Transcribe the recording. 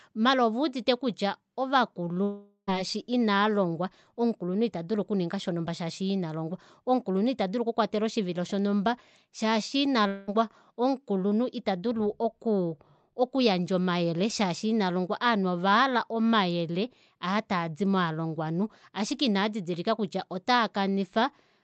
maala oveudite kutya ovakulunhu shaashi inaalongwa omukulunhu itadulu okuninga shonumba shaashi yee inalongwa omukulunhu omukulunhu itadulu okukwatela oshivilo shonumba shaashi inalongwa omukulunhu itadulu okuyandja omayele shaashi inalongwa ovanhu ovanhu ovahala omayele aatadi movalongwanhu ashike inaadidilika kutya otaakanifa